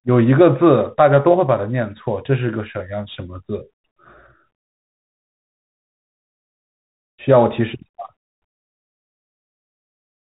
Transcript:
有一个字大家都会把它念错，这是个什么样什么字？需要我提示？